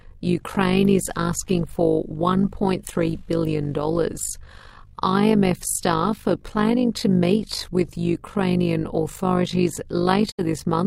Ukraine is asking for $1.3 billion. IMF staff are planning to meet with Ukrainian authorities later this month